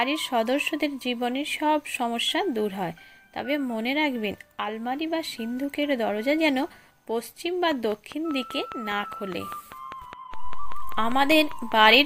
বাড়ির সদস্যদের জীবনের সব সমস্যা দূর হয় তবে মনে রাখবেন আলমারি বা সিন্ধুকের দরজা যেন পশ্চিম বা দক্ষিণ দিকে না খোলে আমাদের বাড়ির